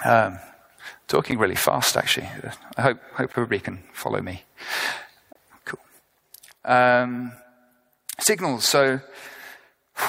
Um, talking really fast, actually. I hope, hope everybody can follow me. Cool. Um, signals. So